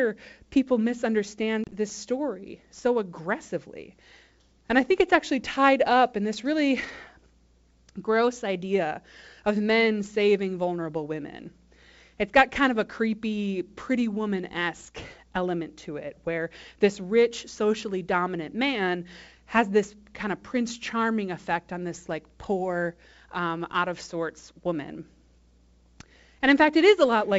people misunderstand this story so aggressively. And I think it's actually tied up in this really gross idea of men saving vulnerable women. It's got kind of a creepy, pretty woman esque element to it, where this rich, socially dominant man has this kind of Prince Charming effect on this like poor, um, out of sorts woman. And in fact, it is a lot like